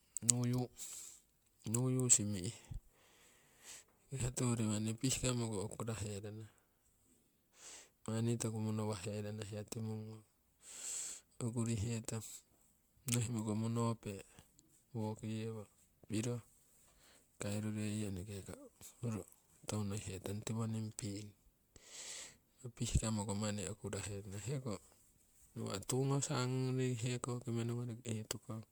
nuyu, nuyu simi'he hiya tiwori manni pihkamo ko okurahe rana manni toku mono waherana hiya tiworiko okurihe tong nohimoko monope woki yewo piro kairu reiyo eneke koo huro toku ngoki hetong tiwoning piing pihkamo ko manni okurahe rana, heko nawa' tuu ko sani ngori heko menugoriki yii tukong.